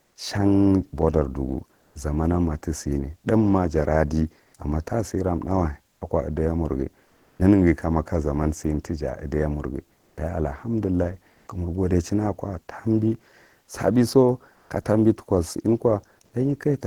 Shari buɗar ɗugu thumma jaraɗi amma ta sira thahwa ako iɗaiya murgha neneghi kama ka zaman tisane tija ako idiye murgha dachi allahamɗullah ka mur godaichin a ko thune kaja ta